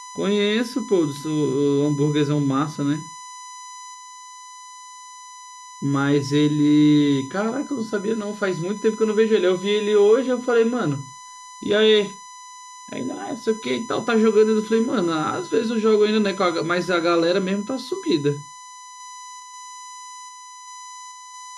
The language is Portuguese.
Conheço, pô, o, o hambúrguerzão massa, né? Mas ele. Caraca, eu não sabia não. Faz muito tempo que eu não vejo ele. Eu vi ele hoje, eu falei, mano, e aí? Aí, ele, ah, não sei o que e tal, tá jogando. Eu falei, mano, às vezes eu jogo ainda, né? com a- Mas a galera mesmo tá sumida.